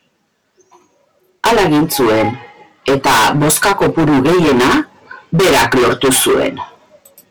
Hala egin zuen, eta bozka kopuru gehiena berak lortu zuen.